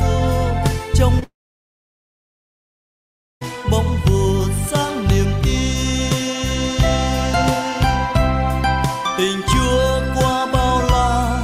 You.